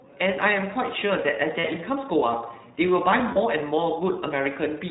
and I am quite sure that as their incomes go up they will buy more and more good American